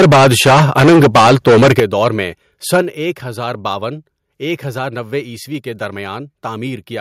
بادشاہ اننگ پال تومر کے دور میں سن ایک ہزار باون ، ایک ہزار نوے عیسوی کے درمیان تعمیر کیا